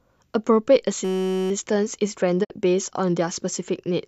appropriate assistance is rendered based on their specific